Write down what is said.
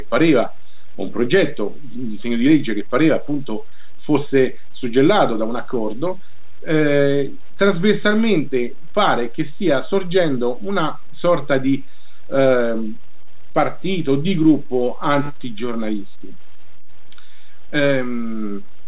pareva un progetto, un disegno di legge che pareva appunto fosse suggellato da un accordo eh, trasversalmente pare che stia sorgendo una sorta di eh, partito, di gruppo antigiornalisti. Ehm,